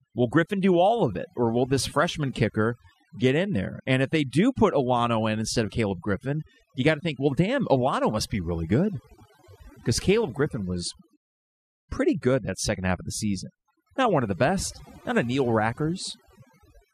Will Griffin do all of it, or will this freshman kicker get in there? And if they do put Olano in instead of Caleb Griffin, you got to think, well, damn, Olano must be really good. Because Caleb Griffin was pretty good that second half of the season. Not one of the best, not a Neil Rackers,